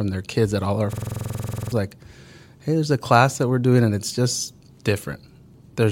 their kids at all our like, hey, there's a class that we're doing, and it's just different. There's